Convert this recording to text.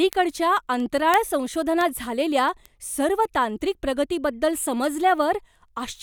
अलीकडच्या अंतराळ संशोधनात झालेल्या सर्व तांत्रिक प्रगतीबद्दल समजल्यावर